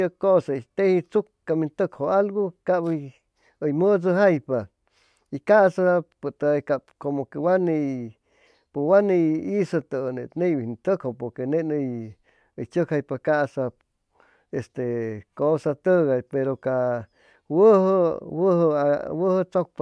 cusa y teji tsuc ca min tuc algu cab uy mudujaypa y casa pues cumu que wani isu'tuu neywini tucju pur que ney uy chucjaypa casa cusa tugay wuju tsucpa